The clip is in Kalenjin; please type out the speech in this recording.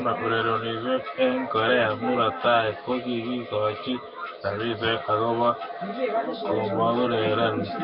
urerenosiek eng Korea murot tai kokikikochi rabisiek akopo komaureren